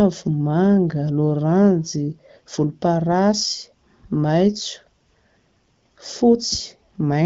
mavo, manga, laoranjy, volomparasy, maitso, fotsy,